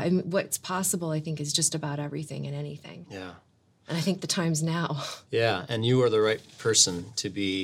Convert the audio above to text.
I mean, what's possible, I think, is just about everything and anything. Yeah. And I think the time's now. Yeah, and you are the right person to be